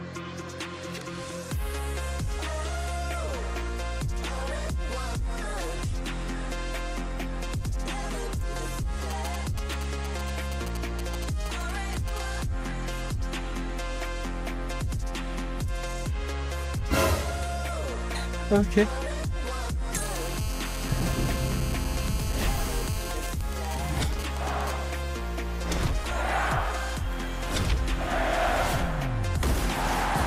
Okay